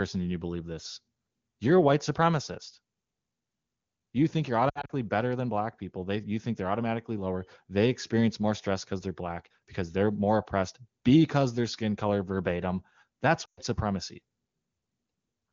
person and you believe this, you're a white supremacist. You think you're automatically better than black people. They, you think they're automatically lower. They experience more stress because they're black, because they're more oppressed, because their skin color verbatim. That's supremacy.